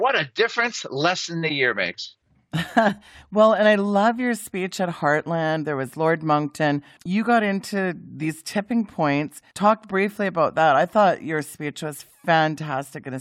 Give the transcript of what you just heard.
what a difference less than a year makes. well, and I love your speech at Heartland. There was Lord Monckton. You got into these tipping points. Talked briefly about that. I thought your speech was fantastic, and